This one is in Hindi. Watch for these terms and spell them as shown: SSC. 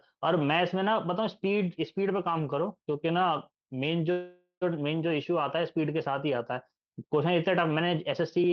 और मैथ्स में ना बताओ स्पीड स्पीड पे काम करो क्योंकि ना मेन जो मेन जो इशू आता है स्पीड के साथ ही आता है क्वेश्चन इतने टफ मैंने एसएससी